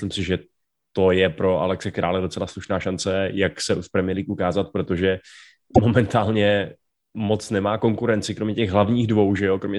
si, že to je pro Alexe Krále docela slušná šance, jak se v Premier League ukázat, protože momentálně moc nemá konkurenci, kromě těch hlavních dvou, že jo, kromě